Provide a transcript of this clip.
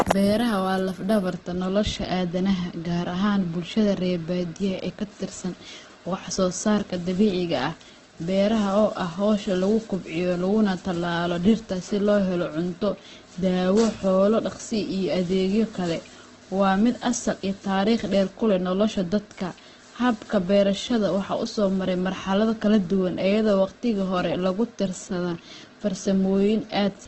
Beraxa wa laaf dawarta nolosha adanaxa, gaar ahan bulshada rer badiyaxa ee katirsan wax sosarka dabiciga ah, beraxa oo ah xowsha lagukobciyo laguna talalo dirta si loxelo cunto, dawoo xoolo daqsii iyo adegyo kale, wa mid asal iyo tarikh deer kulex nolasha dadka, xabka berashada waxa usomare mar xalado kala duwan, ayado wagtiki hore lagu darsada farsamoyin aad